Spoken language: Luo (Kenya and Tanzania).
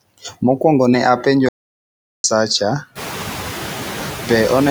Mokwongo ne apenjora Nyasacha - be